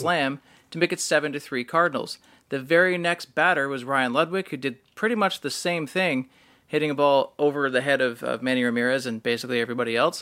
slam to make it 7 to 3 Cardinals. The very next batter was Ryan Ludwick, who did pretty much the same thing, hitting a ball over the head of, of Manny Ramirez and basically everybody else